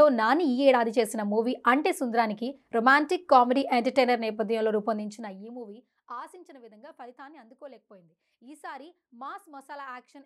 నాని ఈ ఏడాది చేసిన మూవీ అంటే సుందరానికి రొమాంటిక్ కామెడీ ఎంటర్టైనర్ నేపథ్యంలో రూపొందించిన ఈ మూవీ ఆశించిన విధంగా ఫలితాన్ని అందుకోలేకపోయింది ఈసారి మాస్ మసాలా యాక్షన్